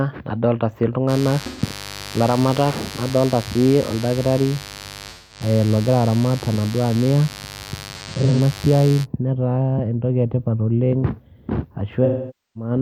nadolta sii iltunganak ilaramatak. naoolta sii oldakitari, logira aramat enaduoo amia. ore ena siai netaa entoki etipat oleng ashu emaana,